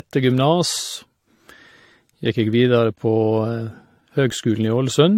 Etter gymnas gikk jeg videre på Høgskulen i Ålesund.